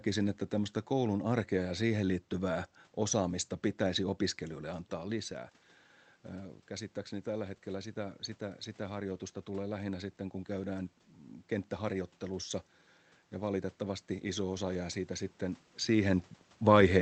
näkisin, että tämmöistä koulun arkea ja siihen liittyvää osaamista pitäisi opiskelijoille antaa lisää. Käsittääkseni tällä hetkellä sitä, sitä, sitä harjoitusta tulee lähinnä sitten, kun käydään kenttäharjoittelussa ja valitettavasti iso osa jää siitä sitten siihen vaiheeseen,